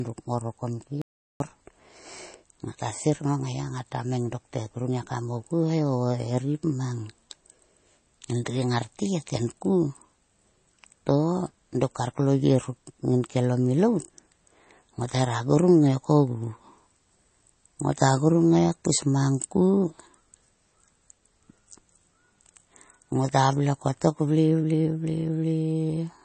endruk mkor o komkie mor. Ngat sir ngongai he ngata meng dok te grung ekam ogu. O erip mang endri ngar tet enku. To dok kar klo lyie ruk kelo milout. Ngota hera grung ngaikogu. Ngota grung ngai pis mang ku. Ngota vle kotok vle. vle, vle, vle